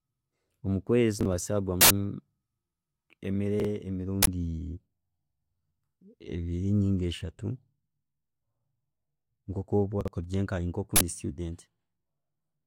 omukweezi nobaasa kuguramu emere emirundi ebiri ninga eshatu nkoku okuba kurugiirira nkanye oku ndi student